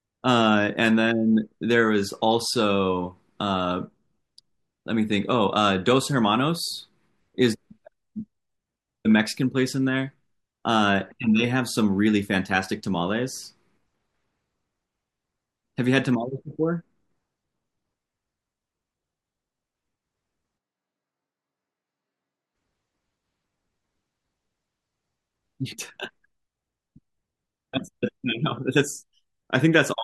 Uh, and then there was also uh, let me think. Oh, uh, Dos Hermanos is the Mexican place in there. Uh, and they have some really fantastic tamales. Have you had tamales before? That's, no, that's, I think that's